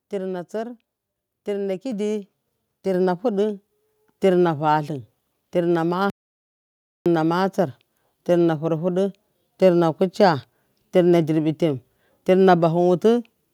Tir na tsir. Tir na kidi. Tir na hudu. Tir na valum. Tir na maha. na matsir. Tir na furfudu. Tir na kutsiya. Tir na diɓirtim. Tir na bahum wuti.